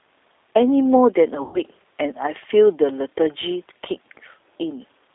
any more than a week and I feel the lethargy kick in